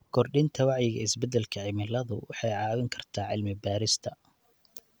Kordhinta wacyiga isbedelka cimiladu waxay caawin kartaa cilmi baarista.